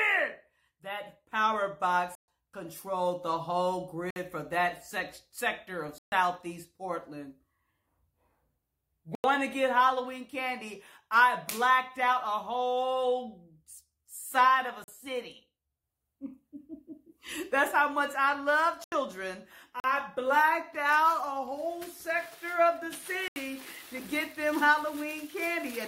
grid. That power box controlled the whole grid for that sector of Southeast Portland. Going to get Halloween candy, I blacked out a whole side of a city. That's how much I love children. I blacked out a whole sector of the city to get them Halloween candy. I